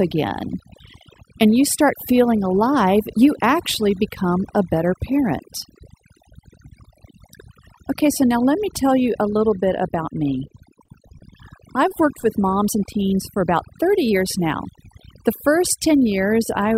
again and you start feeling alive, you actually become a better parent. Okay, so now let me tell you a little bit about me. I've worked with moms and teens for about 30 years now. The first 10 years, I